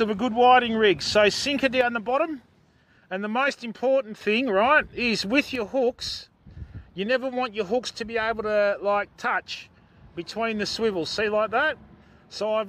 of a good whiting rig. So sinker down the bottom, and the most important thing, right, is with your hooks, you never want your hooks to be able to like touch between the swivels. See like that? So I've